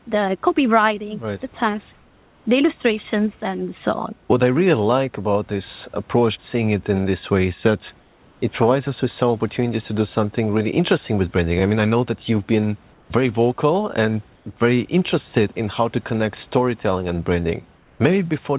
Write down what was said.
the copywriting, right. the text, the illustrations and so on. What I really like about this approach, seeing it in this way, is that it provides us with some opportunities to do something really interesting with branding. I mean, I know that you've been very vocal and very interested in how to connect storytelling and branding. Maybe before